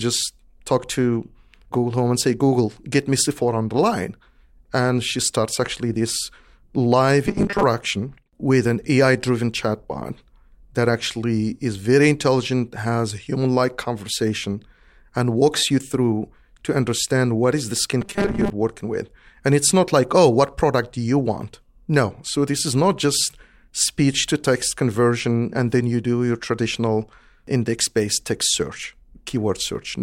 just talk to Google Home and say, Google, get me Sephora on the line. And she starts actually this live interaction with an AI driven chatbot that actually is very intelligent, has a human like conversation, and walks you through to understand what is the skincare you're working with. And it's not like, oh, what product do you want? No. So this is not just speech to text conversion and then you do your traditional index based text search, keyword search.